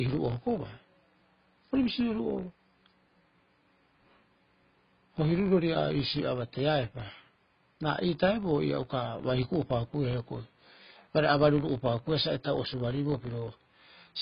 hokobaa, oru bisi oru'oo. Bo hirurori a iisii abateaepa ha ii taibuo, ia uka bai huku'upa hukuia hioko'i. Eipaareha a baruru'upa hukuiia sa etau o suariboo, piro